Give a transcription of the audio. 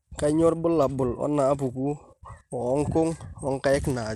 Kainyio irbulabul onaapuku oonkung' oonkaik naaju?